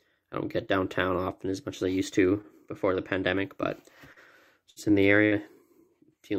I don't get downtown often as much as I used to before the pandemic, but just in the area, dealing